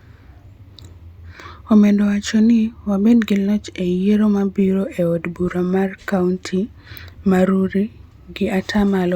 Omedo wacho ni, �Wabed gi loch e yiero mabiro e od bura markaonti ma Rurii gi ata malo